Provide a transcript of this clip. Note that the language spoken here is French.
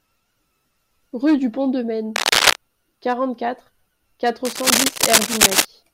Rue du Pont de Men, quarante-quatre, quatre cent dix Herbignac